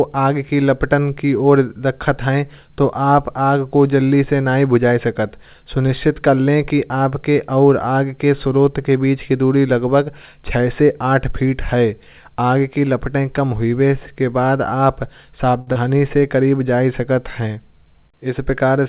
आग की लपट पर रखते हैं। तो आप आग को जल्दी से नहीं बुझाते सुनिश्चित कर लें। कि आपके और आग के स्रोत के बीच की दूरी लगभग छः से आठ फीट है। आग की लपटें कम हुई हैं इसके बाद आप सावधानी से करीब जा सकते हैं। इस प्रकार